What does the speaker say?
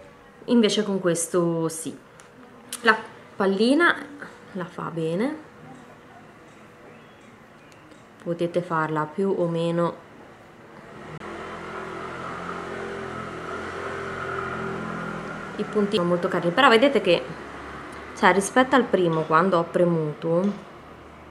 invece con questo sì. La pallina la fa bene, potete farla più o meno i puntini molto carini però vedete che cioè rispetto al primo quando ho premuto